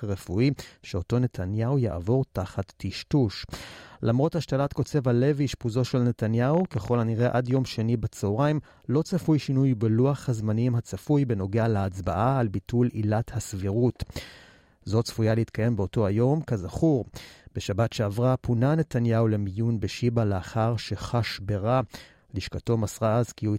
הרפואי, שאותו נתניהו יעבור תחת טשטוש. למרות השתלת קוצב הלב ואשפוזו של נתניהו, ככל הנראה עד יום שני בצהריים, לא צפוי שינוי בלוח הזמנים הצפוי בנוגע להצבעה על ביטול עילת הסבירות. זו צפויה להתקיים באותו היום, כזכור. בשבת שעברה פונה נתניהו למיון בשיבא לאחר שחש ברע. לשכתו מסרה אז כי הוא